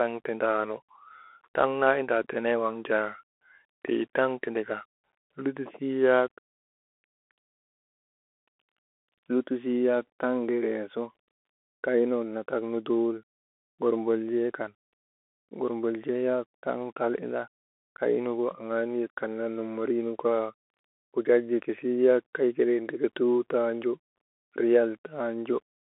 taŋ tindaanu, taŋ naa indaa tenee waŋ jaa, tii taŋ tinda ka «hesitation», lutusii yak taŋ ŋereesu kay nun natkak dool ŋormboljee kan, ŋormboljee yak taŋ tal inda kay nugu aŋaa niyek kan nommoriinu kaa, wujaa, jikisii yak kay kelee ndreketuu taan ju riyal taan ju.